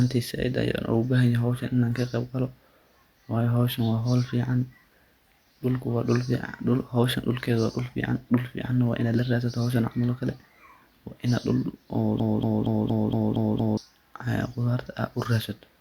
ahantey zaaid ayan ogu bahan yahay hoshan inan ka qeb galo wayo hoshan waa hol fican, dhulku wa dhul fican, hoshan dhulkeda wa dhul fican, dhul ficana waa inad la radsaato hoshan camal oo kale ina dhul oo qudartad uraasato